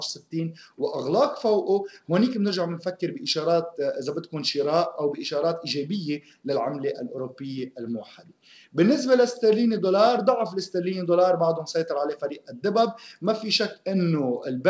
112.60 واغلاق فوقه هونيك بنرجع بنفكر باشارات آه، اذا بدكم شراء او باشارات ايجابيه للعمله الاوروبيه الموحده بالنسبه لاسترليني دولار ضعف الاسترليني دولار بعده مسيطر عليه فريق الدبب ما في شك انه